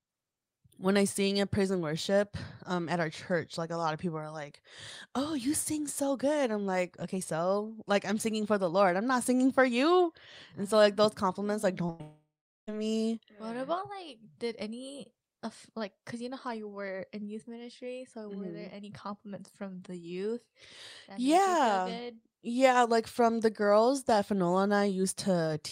when I sing a praise and worship um, at our church, like a lot of people are like, "Oh, you sing so good." I'm like, "Okay, so like I'm singing for the Lord. I'm not singing for you." And so like those compliments like don't me. What about like did any like because you know how you were in youth ministry so mm-hmm. were there mm-hmm. any compliments from the youth yeah yeah like from the girls that Finola and i used to